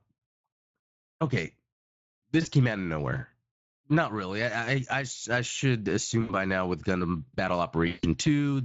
Okay, this came out of nowhere. Not really. I I, I, I should assume by now with Gundam Battle Operation Two,